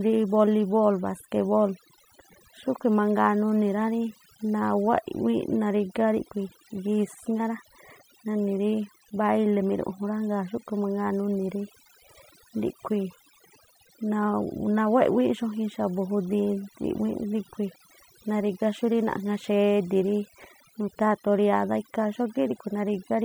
rí bolibol, baskebol xúꞌkhui̱ mangaa rá nuni̱ i̱ꞌwíínꞌ narígá ríꞌkhui̱ gisŋáa rá nuni̱ rí báile miruꞌjun rá, gaa̱ xúꞌkhu̱ mangaa nuni̱ rí ríꞌkhui̱ nawáꞌ i̱wíínꞌ xógin xa̱bu̱ judiin rí iꞌwiíinꞌ ríꞌkhui̱, nrígá xurí naꞌŋa xe̱di̱, rí nutháa̱n toriádá ikhaa xógíꞌ ríꞌkhui̱ narigá